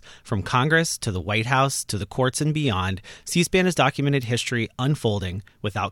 From Congress to the White House to the courts and beyond, C SPAN has documented history unfolding without